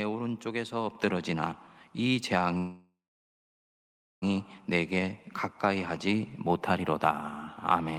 오른쪽에서 엎드러지나 이 재앙이 내게 가까이 하지 못하리로다. 아멘.